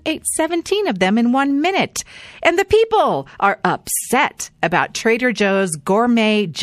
ate 17 of them in one minute. And the people are upset about Trader Joe's gourmet